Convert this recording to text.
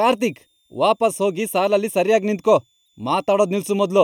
ಕಾರ್ತೀಕ್! ವಾಪಸ್ ಹೋಗಿ ಸಾಲಲ್ಲಿ ಸರ್ಯಾಗ್ ನಿಂತ್ಕೋ, ಮಾತಾಡೋದ್ ನಿಲ್ಸು ಮೊದ್ಲು.